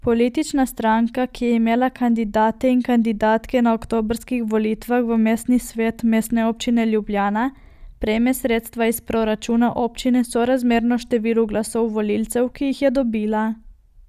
Politična stranka, ki je imela kandidate in kandidatke na oktobrskih volitvah v mestni svet Mestne občine Ljubljana, prejme sredstva iz proračuna občine sorazmerno številu glasov volivcev, ki jih je dobila.